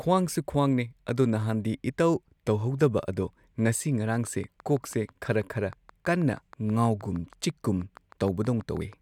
ꯈ꯭ꯋꯥꯡꯁꯨ ꯈ꯭ꯋꯥꯡꯅꯦ ꯑꯗꯣ ꯅꯍꯥꯟꯗꯤ ꯏꯇꯧ ꯇꯧꯍꯧꯗꯕ ꯑꯗꯣ ꯉꯁꯤ ꯉꯔꯥꯡꯁꯦ ꯀꯣꯛꯁꯦ ꯈꯔ ꯈꯔ ꯀꯟꯅ ꯉꯥꯎꯒꯨꯝ ꯆꯤꯛꯀꯨꯝ ꯇꯧꯕꯗꯧꯟ ꯇꯧꯋꯦ꯫